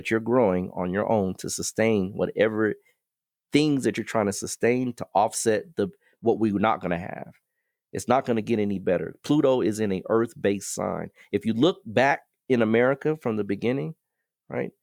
that you're growing on your own to sustain whatever things that you're trying to sustain to offset the what we're not going to have. It's not going to get any better. Pluto is in a Earth based sign. If you look back in America from the beginning, right,